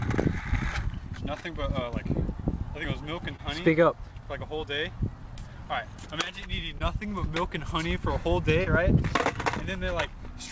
nothing but uh, like I think it was milk and honey. Speak up. For like a whole day. All right. Imagine eating nothing but milk and honey for a whole day, right? And then they like